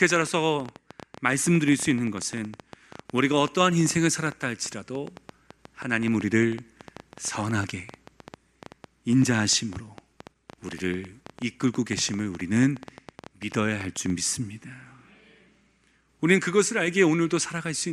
목회자로서 말씀드릴 수 있는 것은 우리가 어떠한 인생을 살았다 할지라도 하나님 우리를 선하게 인자하심으로 우리를 이끌고 계심을 우리는 믿어야 할 줄 믿습니다. 우리는 그것을 알기에 오늘도 살아갈 수